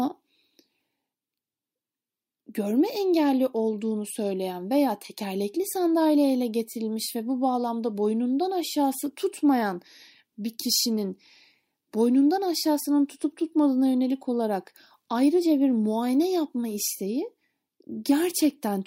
görme engelli olduğunu söyleyen veya tekerlekli sandalyeyle getirilmiş ve bu bağlamda boynundan aşağısı tutmayan bir kişinin boynundan aşağısının tutup tutmadığına yönelik olarak ayrıca bir muayene yapma isteği gerçekten